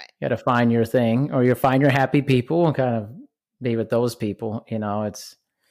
right you got to find your thing or you find your happy people and kind of be with those people you know it's